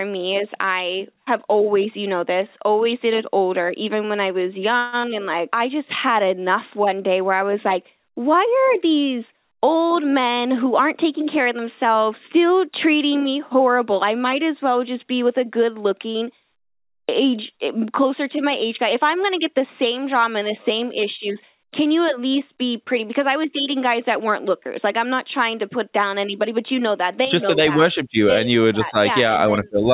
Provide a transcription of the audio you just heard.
me is I have always, you know, this always did it older, even when I was young. And like, I just had enough one day where I was like, why are these old men who aren't taking care of themselves still treating me horrible? I might as well just be with a good looking age, eh, closer to my age guy. If I'm going to get the same drama and the same issues, can you at least be pretty? Because I was dating guys that weren't lookers. Like I'm not trying to put down anybody, but you know that they just so they that. worshipped you, they and you were just that. like, yeah, yeah I want to feel